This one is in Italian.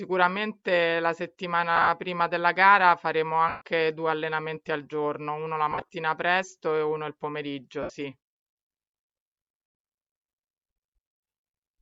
sicuramente la settimana prima della gara faremo anche due allenamenti al giorno, uno la mattina presto e uno il pomeriggio, sì.